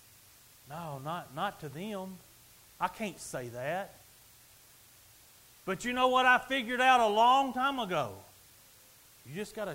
no, not, not to them. I can't say that. But you know what I figured out a long time ago? You just got to